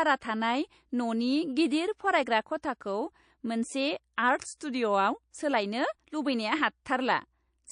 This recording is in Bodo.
भारा थानाय न'नि गिदिर फरायग्रा खथाखौ मोनसे आर्ट स्टुडिअ'आव सोलायनो लुबैनाया हाथारला।